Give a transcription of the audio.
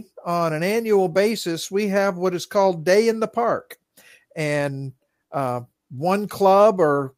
on an annual basis, we have what is called Day in the Park, and uh, one club or